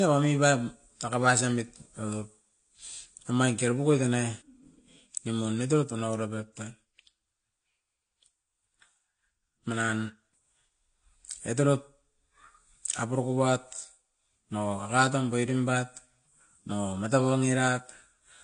ne owa niupat kakapais amit. Eva top, amai kero pukua tanai emion ni tot onaura boit tan, manan oit arot apuruku pat maua kakatim boirimpat nao matako nirat